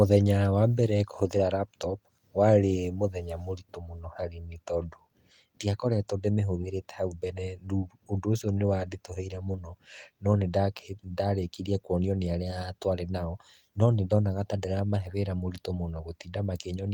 Mũthenya wa mbere kũhũthĩra laptop warĩ mũthenya mũritũ mũno harĩ niĩ tondũ ndiakoretwo ndĩmĩhũthĩrĩte hau mbere rĩu ũndũ ũcio nĩ wanditũhĩire no nĩndarĩkirie kuonio nĩ arĩa twarĩ nao no nĩndonaga ta ndĩramahe wĩra mũritũ mũno gũtinda makĩnyonia